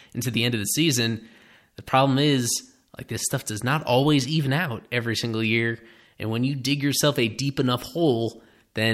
into the end of the season. The problem is, like, this stuff does not always even out every single year. And when you dig yourself a deep enough hole,